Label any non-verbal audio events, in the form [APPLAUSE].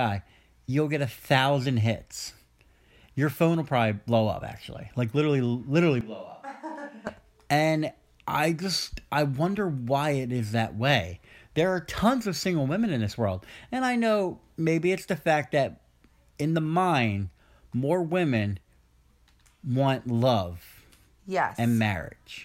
guy, you'll get a thousand hits. Your phone will probably blow up, actually. Like, literally, literally blow up. [LAUGHS] and I just, I wonder why it is that way. There are tons of single women in this world. And I know maybe it's the fact that in the mind, more women want love yes and marriage